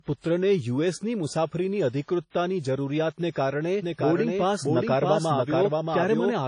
પુત્રને યુ.એસ.ની મુસાફરીની અધિકૃતતાની જરૂરિયાતને કારણે બોર્ડિંગ પાસ નકારવામાં આવ્યો ત્યારે મને